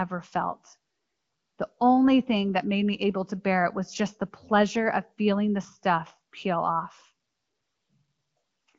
ever felt. The only thing that made me able to bear it was just the pleasure of feeling the stuff peel off.